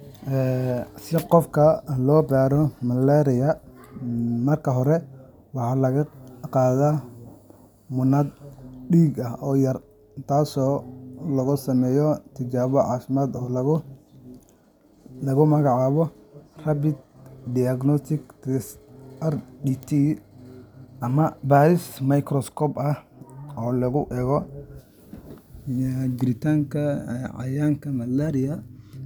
Si qof loo baara malaria, marka hore waxaa laga qaadaa muunad dhiig ah oo yar, taas oo lagu sameeyo tijaabo caafimaad oo lagu magacaabo Rapid Diagnostic Test RDT ama baaris microscope ah oo lagu eego jiritaanka cayayaanka malaria